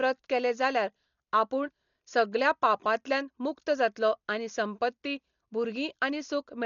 व्रत केलें जाल्यार आपूण सगळ्या पापांतल्यान मुक्त जातलों आनी संपत्ती, भुरगीं आनी सूख